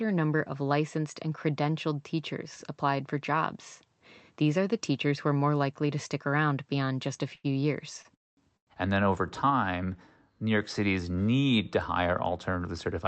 number of licensed and credentialed teachers applied for jobs. These are the teachers who are more likely to stick around beyond just a few years. And then over time, New York City's need to hire alternatively certified